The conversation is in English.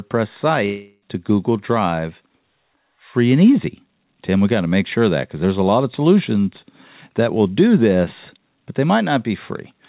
WordPress site to Google Drive free and easy. Tim, we got to make sure that because there's a lot of solutions that will do this, but they might not be free.